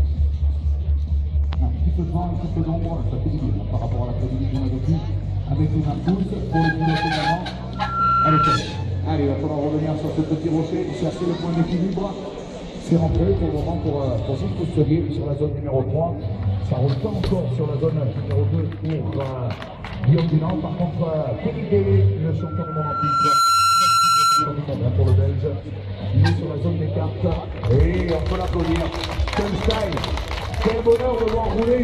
Un petit peu de vent, un petit peu d'ombre, ça fait du bien par rapport à la prédiction de l'équipe. Avec une impulse pour les le pilote également. Allez, allez, il va falloir revenir sur ce petit rocher, chercher le point d'équilibre. C'est rentré pour le euh, moment pour, pour Gilles sur la zone numéro 3. Ça roule pas encore sur la zone numéro 2 pour euh, Guillaume Dunant. Par contre, Bélé, euh, le champion du monde en titre, 9 titres de champion du monde hein, pour le Belge. Il est sur la zone des cartes et on peut l'applaudir. Quel style, quel bonheur de voir rouler